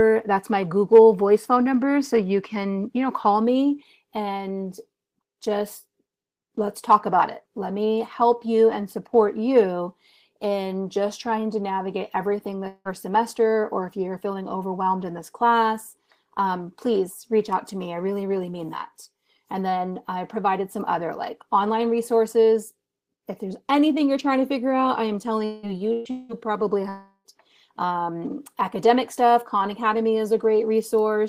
That's my Google voice phone number. So you can, you know, call me and just let's talk about it. Let me help you and support you in just trying to navigate everything this first semester, or if you're feeling overwhelmed in this class, um, please reach out to me. I really, really mean that. And then I provided some other like online resources. If there's anything you're trying to figure out, I am telling YouTube probably Um, academic stuff, Khan Academy is a great resource.